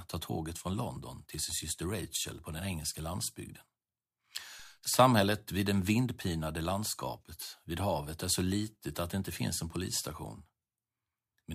tar tåget från London till sin syster Rachel på den engelska landsbygden. Samhället vid det vindpinade landskapet vid havet är så litet att det inte finns en polisstation. Men